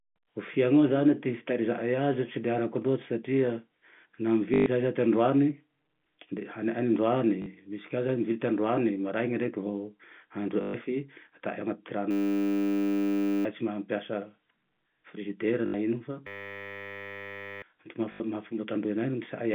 Io fiagny io zane ty fitahirizanay aze, tsy de arako loatsy satria naho mividy zahay ty androany le haninay androany, misy ka zahay mivily ty androany maraigny reke vo andrahonay fe ataonay anaty rano zahay tsy mahay mampiasa frizidera ino fa fa amy tena maha fomba tandro anay no indesanay